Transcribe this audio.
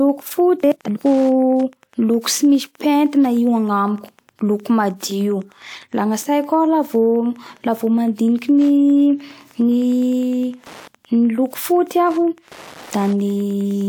loko foty e loko tsy lisy petina io agnamiko loko madio la gnatsaiko ao la vo mandiniky ny ny loko foty aho ooo da ny